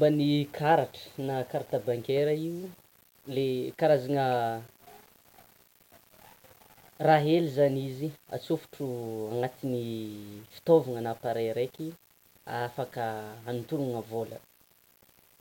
ny karatra na carte bancaire io, le karazana raha hely zany izy atsofotro anatin'ny fitaovana na appareil araiky afaka anintonana vôla.